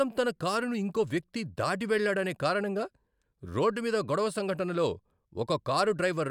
తన కారుని ఇంకో వ్యక్తి దాటి వెళ్ళాడనే కారణంగా రోడ్డు మీద గొడవ సంఘటనలో ఒక కారు డ్రైవర్